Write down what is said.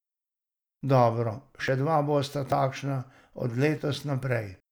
Dobro, še dva bosta takšna od letos naprej.